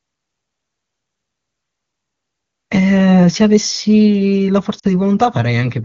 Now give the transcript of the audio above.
Eh, se avessi la forza di volontà farei anche